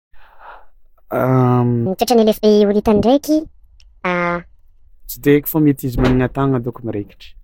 Toetran'ny elef- horita ndraiky tsy de haiky fao mety izy managna tanagna daonko miraikitry.